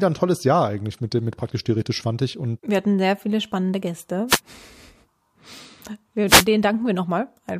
ein tolles Jahr eigentlich mit dem, mit praktisch theoretisch fand ich. Und wir hatten sehr viele spannende Gäste. Wir, denen danken wir nochmal